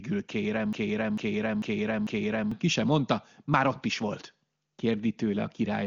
kérem. ki sem mondta, már ott is volt, kérdi tőle a király